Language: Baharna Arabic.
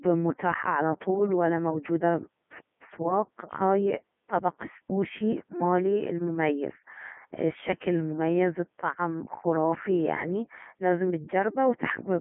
متاحة على طول ولا موجودة في الاسواق هاي طبق السوشي مالي المميز الشكل مميز الطعم خرافي يعني لازم تجربه وتحكم